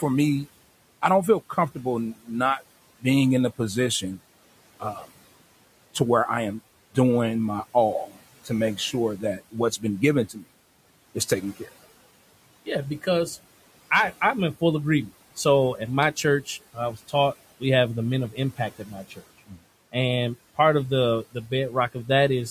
me, I don't feel comfortable not being in the position, um, to where I am doing my all to make sure that what's been given to me it's taken care of. Yeah, because I, I'm in full agreement. So at my church, I was taught we have the men of impact at my church. Mm. And part of the, the bedrock of that is